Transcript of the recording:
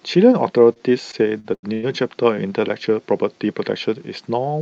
Chilean authorities say the new chapter intellectual property protection is now